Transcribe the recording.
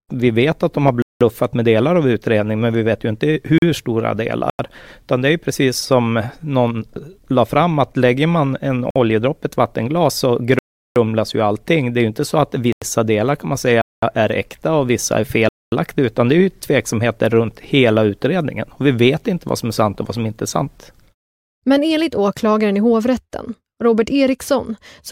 Vi vet att de har bluffat med delar av utredningen, men vi vet ju inte hur stora delar. Utan det är ju precis som någon la fram, att lägger man en oljedroppe i ett vattenglas så grumlas ju allting. Det är ju inte så att vissa delar kan man säga är äkta och vissa är felaktiga, utan det är ju tveksamheter runt hela utredningen. Och vi vet inte vad som är sant och vad som inte är sant. Men enligt åklagaren i hovrätten Robert Eriksson så